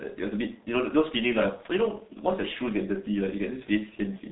it was a bit you know those feeling like you know once your shoes get dirty right you get the very sian feeling